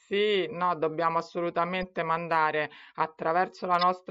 sì, no, dobbiamo assolutamente mandare attraverso la nostra